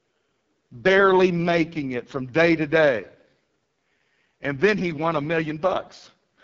barely making it from day to day. And then he won a million bucks.